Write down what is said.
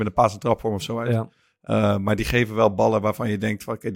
met een paas en trapvorm of zo uit. Eh, maar die geven wel ballen waarvan je denkt, van oké,